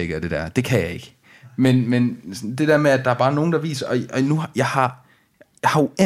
det der. Det kan jeg ikke. Men, men det der med, at der er bare nogen, der viser, og, og nu jeg har jeg har uendelig